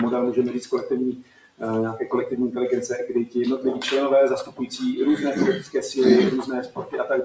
model můžeme říct kolektivní, uh, nějaké kolektivní inteligence, kdy ti jednotliví členové zastupující různé politické síly, různé sporty a tak